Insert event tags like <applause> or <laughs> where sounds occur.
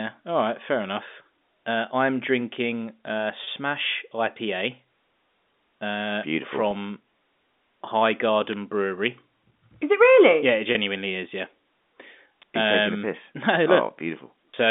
All right. Fair enough. Uh, I'm drinking uh, Smash IPA. Uh, Beautiful. From High Garden Brewery. Is it really? Yeah, it genuinely is. Yeah. be um, taking a um, piss? <laughs> No, look. Oh, beautiful.